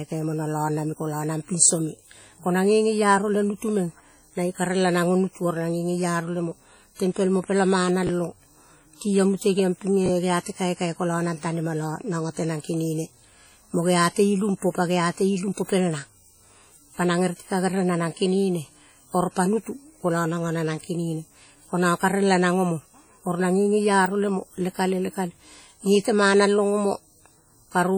kaikai mono lo name kolo nang pinso me. Ko nange gieiaro le. Nutu meng nange ka rela nang nutu oro nang geiaro lemo tempel mo pela mana long, tiong mute geong ping eh gea te kaikai ka nang tang ma lo nango tenang kenene mo gea te ilum po, pa gea te ilu popel nang pa bereti ka gerel nanang kenene oro pa nutu kolo nango nanang genene ko nango ka rela nang omo nange giearo le mo le kale le kale ge te manalong omo, karovu